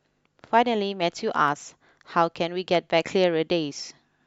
finally Matthew asks how can we get back clearer days